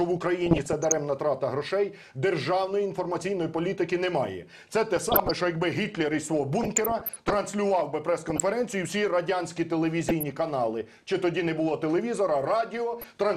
в Україні це даремна трата грошей. Державної інформаційної політики немає. Це те саме, що якби Гітлер із свого бункера транслював би прес-конференцію, і всі радянські телевізійні канали, чи тоді не було телевізора, радіо